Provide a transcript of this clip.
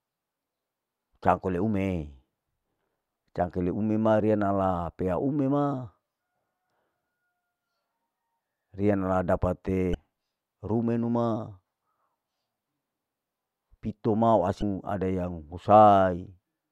cangkole umee, cangkole ume riya nala pea umme ma riya nala dapate rumenu ma, pito ma wasi ada yang husai,